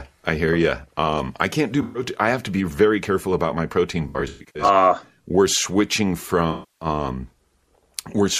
I hear you. Um, I can't do protein. I have to be very careful about my protein bars because uh, we're switching from um, we're